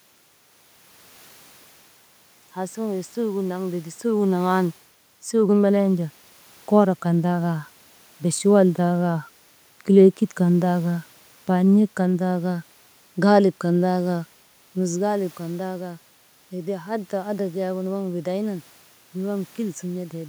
aasuŋun wey suugin naŋtee ti suugin naŋaanu, suugu melen jaa koorok kan taakaa, be chuwal taakaa, kileekik kan kan taa kaa, paaniyek kan taakaa, gaalip kan taa kaa, nus gaalib kan taa kaa, wujaa habaa yak waŋ widaynun mii waŋgu kil sun n̰oteeti,